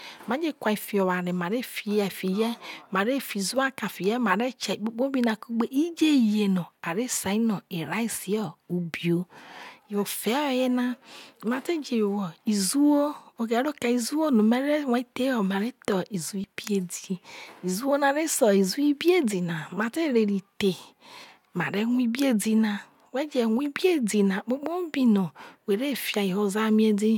maje kua fiho oware no ma fi a fiye ma re fi iziwo aka fiye ma re kie akpokpo bi na kugbe ije ye no a re sai no erasio ubio yo ofe oye na ma te je wo iziwo no ma re ma the wo iziebi iziwo no are se iziwo ibiedi na ma te re ri the ma re nwa ibie edi na kpo kpobi no were fia ho oze ame edi